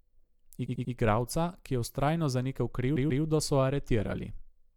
Igralca, ki je vztrajno zanikal krivdo, so aretirali.